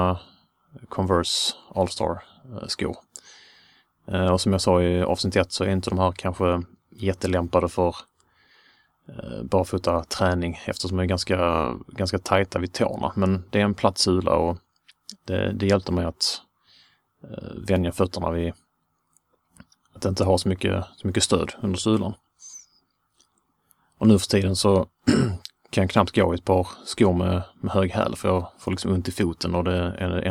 Converse allstar eh, skor eh, Och som jag sa i avsnitt 1 så är inte de här kanske jättelämpade för eh, barfota träning eftersom de är ganska, ganska tajta vid tårna. Men det är en platt sula och det, det hjälpte mig att vänja fötterna vid att inte ha så mycket, så mycket stöd under sulan. Och nu för tiden så kan jag knappt gå i ett par skor med, med hög häl för jag får liksom ont i foten och det